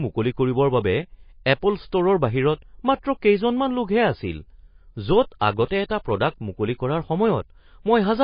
মুকলি কৰিবৰ বাবে এপল ষ্ট'ৰৰ বাহিৰত মাত্ৰ কেইজনমান লোকহে আছিল য'ত আগতে এটা প্ৰডাক্ট মুকলি কৰাৰ সময়ত মই